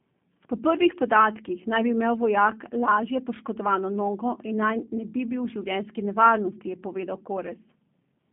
Po prvih podatkih naj bi imel vojak lažje poškodovano nogo in naj ne bi bil v življenjski nevarnosti, je povedal Korez.